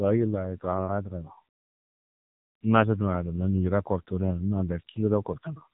Toi yilla naši nurã gunna nû yiga kortuurĩ anna-ã lerčindudo kortuurî tîyi.